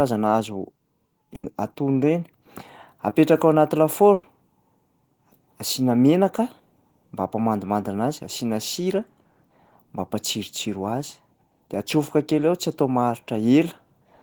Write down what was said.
karazana azo en- atono reny. Apetraka ao anaty lafaoro, asiana menaka mba hampamandimandina anazy, asiana sira mba hampatsirotsiro azy de atsofoka kely ao tsy atao maharitra ela